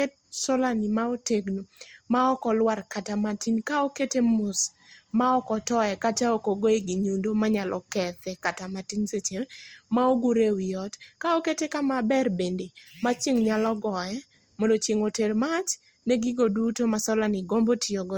solarni maotegno maoko luar kata matin, kaokete mos maokotoe kata okogoe gi nyundo manyalo kethe kata matin seche ma ogure ewi ot ka okete kama ber bende machieng' nyalo goe mondo chieng' oter mach ne gigo duto ma solarni gombo tio